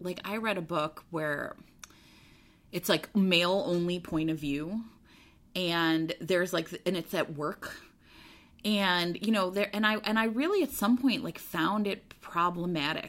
like. I read a book where it's like male only point of view, and there's like, and it's at work and you know there and i and i really at some point like found it problematic